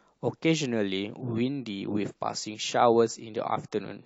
occasionally Windy with passing showers in the afternoon